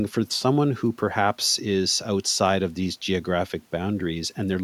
for someone who perhaps is outside of these geographic boundaries and they're